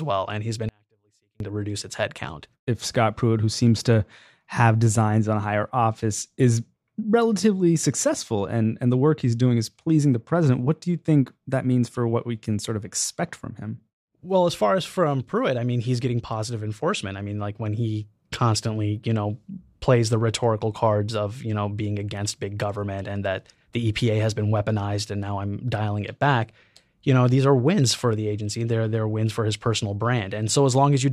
well, and he's been to reduce its headcount. If Scott Pruitt, who seems to have designs on higher office, is relatively successful and, and the work he's doing is pleasing the president, what do you think that means for what we can sort of expect from him? Well, as far as from Pruitt, I mean, he's getting positive enforcement. I mean, like when he constantly, you know, plays the rhetorical cards of you know being against big government and that the EPA has been weaponized and now I'm dialing it back. You know, these are wins for the agency. They're they're wins for his personal brand. And so as long as you